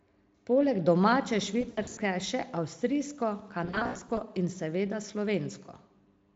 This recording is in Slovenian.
Poleg domače švicarske še avstrijsko, kanadsko in seveda slovensko.